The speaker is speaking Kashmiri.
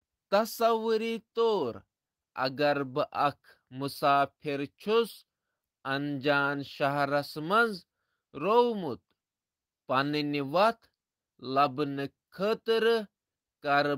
تصور کٔرِو زِ بہٕ چھا مسافر تہٕ اکھ اجنبی تہٕ مےٚ چھِ وتھ رٲومٕژ۔